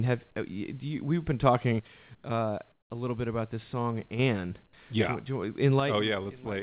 have uh, you, we've been talking uh, a little bit about this song Anne? Yeah. Do, do, in light. Oh yeah, let's play Anne.